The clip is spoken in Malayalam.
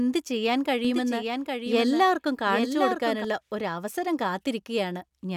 ചെയ്യാൻ കഴിയുമെന്ന് എല്ലാർക്കും കാണിച്ചുകൊടുക്കാനുള്ള ഒരു അവസരം കാത്തിരിക്കുകയാണ്